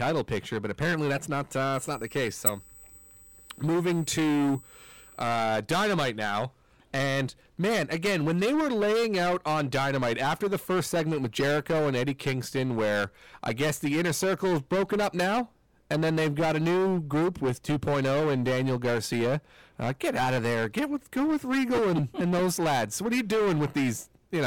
title picture, but apparently that's not uh, that's not the case. So moving to uh, Dynamite now. And man, again, when they were laying out on Dynamite after the first segment with Jericho and Eddie Kingston, where I guess the inner circle is broken up now, and then they've got a new group with 2.0 and Daniel Garcia. Uh, get out of there. Get with go with Regal and, and those lads. What are you doing with these, you